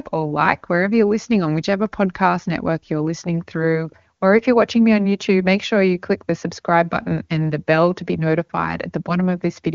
or like wherever you're listening on whichever podcast network you're listening through. Or if you're watching me on YouTube, make sure you click the subscribe button and the bell to be notified at the bottom of this